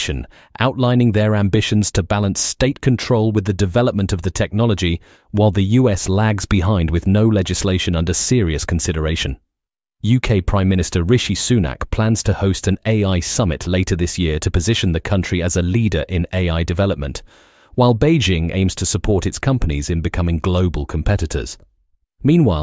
outlining their ambitions to balance state control with the development of the technology, while the US lags behind with no legislation under serious consideration. UK Prime Minister Rishi Sunak plans to host an AI summit later this year to position the country as a leader in AI development, while Beijing aims to support its companies in becoming global competitors. Meanwhile,